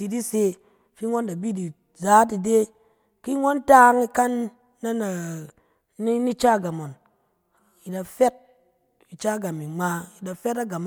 ti di se fi ngɔn da bi di zaat ide, ki ngɔng tang ikan na na- ni ca gam ngɔn, i da fet ica gam e ngma, i da fet agam